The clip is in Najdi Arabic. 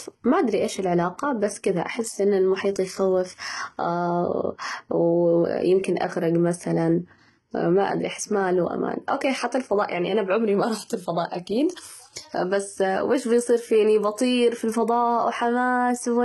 ما أدري إيش العلاقة، بس كذا أحس أن المحيط يخوف، ويمكن أغرج مثلًا، ما أدري، أحس ما له أمان، أوكي، حتى الفضاء يعني أنا عمري ما رحت الفضاء أكيد، بس وش بيصير فيني؟ بطير في الفضاء وحماس